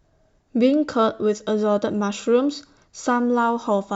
Beancurd with Assorted Mushrooms SAM Lau Hor